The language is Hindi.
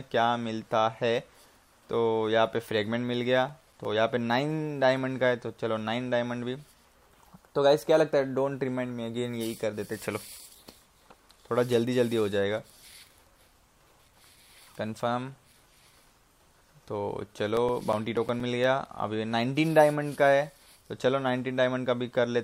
क्या मिलता है तो यहाँ पे फ्रेगमेंट मिल गया तो यहाँ पे नाइन डायमंड का है तो चलो नाइन डायमंड भी तो गाइस क्या लगता है डोंट रिमाइंड मी अगेन यही कर देते चलो थोड़ा जल्दी जल्दी हो जाएगा कन्फर्म तो चलो बाउंड्री टोकन मिल गया अभी नाइनटीन डायमंड का है तो चलो नाइनटीन डायमंड का भी कर